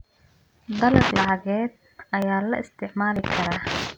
Dalag lacageed ayaa la isticmaali karaa.